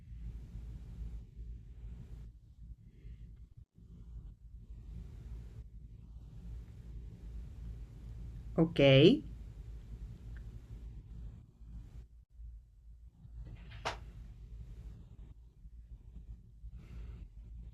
Ok.